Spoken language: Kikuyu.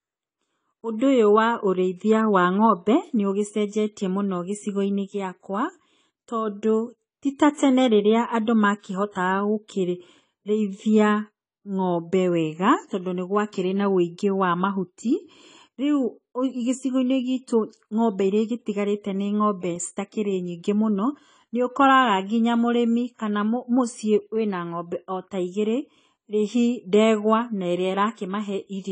Ũndũ ũyũ wa ũrĩithia wa ng'ombe nĩ ũgĩcenjetie mũno gĩcigo-inĩ gĩakwa tondũ titatene rĩrĩa andũ makĩhotaga gũkĩrĩithia ng'ombe wega tondũ nĩ gwakĩrĩ na ũingĩ wa mahuti. Rĩu gĩcigo-inĩ gitũ ng'ombe iria igĩtigarĩte nĩ ng'ombe citakĩrĩ nyingĩ mũno, nĩ ũkoraga nginya mũrĩmi kana mũciĩ wĩna ng'ombe ota igĩrĩ, hihi ndegwa ne ĩrĩa ĩrakĩmahe